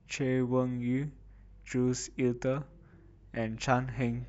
Chay Weng Yew Jules Itier and Chan Heng